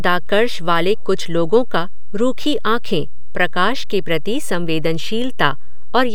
नेत्रच्छदाकर्ष वाले कुछ लोगों का रूखी आँखें, प्रकाश के प्रति संवेदनशीलता और